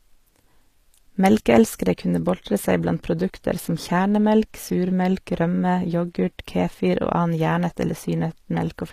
Melkeelskere kunne boltre seg blant produkter som kjernemelk, surmelk, rømme, yoghurt, kefir og annen gjærnet eller syrnet melk og